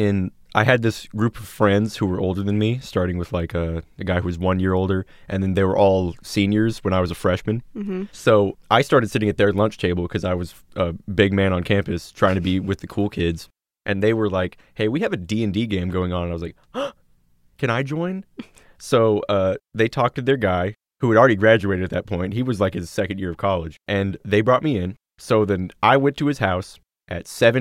in I had this group of friends who were older than me, starting with like a, a, guy who was one year older, and then they were all seniors when I was a freshman. Mm-hmm. So I started sitting at their lunch table because I was a big man on campus trying to be with the cool kids, and they were like, "Hey, we have a D and D game going on," and I was like, huh? "Can I join?" So uh, they talked to their guy who had already graduated at that point. He was like his second year of college, and they brought me in. So then I went to his house at 7